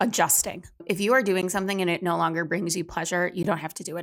adjusting. If you are doing something and it no longer brings you pleasure, you don't have to do it